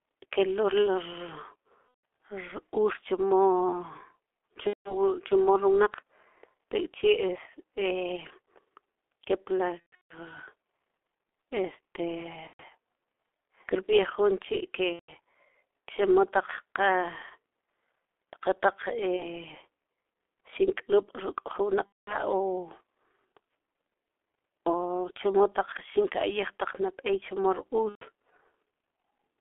Kelul r-uus chemo chemo chemo ri wnaq tek'chi kepla este kirb'ij jun chi' ke chemo taq qa qa taq xin k'lub' ruk' jun wnaq chemo taq xinka'yij taq nab'ey chemo r-uus